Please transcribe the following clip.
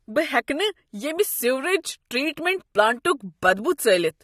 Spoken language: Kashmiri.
بہٕ ہیٚکہٕ نہٕ ییمہ سیوریج ٹریٹمنٹ پلانٛٹُک بدبو ژٲلِتھ۔